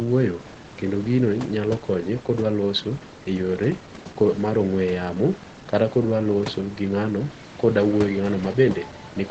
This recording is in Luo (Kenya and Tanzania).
wuoyo kendo gino nyalo konye kodwa loso e yore mar ong'we yamo kata ka odwa loso gi ngano koda wuoyo ging’ano ma bende